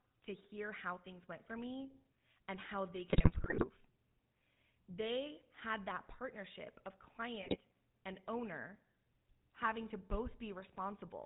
to hear how things went for me and how they could improve. They had that partnership of client and owner having to both be responsible.